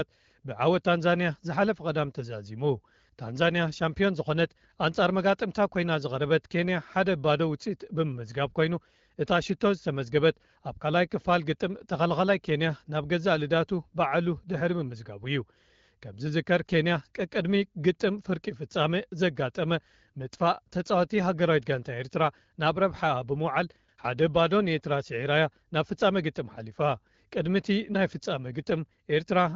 ብዓወት ታንዛንያ ዝሓለፈ ቀዳም ተዛዚሙ ታንዛንያ ሻምፒዮን ዝኾነት ኣንጻር መጋጥምታ ኮይና ዝቐረበት ኬንያ ሓደ ባዶ ውፅኢት ብምምዝጋብ ኮይኑ እታ ሽቶ ዝተመዝገበት ኣብ ካልኣይ ክፋል ግጥም ተኸላኸላይ ኬንያ ናብ ገዛእ ልዳቱ ባዕሉ ድሕሪ ምምዝጋቡ እዩ ከምዚ ዝከር ኬንያ ቀቅድሚ ግጥም ፍርቂ ፍጻሜ ዘጋጠመ ምጥፋእ ተጻዋቲ ሃገራዊት ጋንታ ኤርትራ ናብ ረብሓ ብምውዓል ሓደ ባዶ ንኤርትራ ስዒራያ ናብ ፍጻመ ግጥም ሓሊፋ ቅድሚ እቲ ናይ ፍጻመ ግጥም ኤርትራ